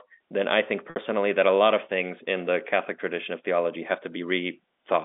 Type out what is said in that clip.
then I think personally that a lot of things in the Catholic tradition of theology have to be re thought